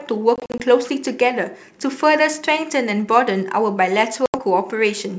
to working closely together to further strengthen and broaden our bilateral cooperation